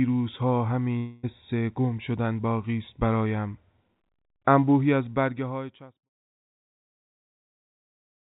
دیروزها همین حس گم شدن باقی است برایم انبوهی از برگه های چسبانده شده روی پنجره را نگاه می کنم.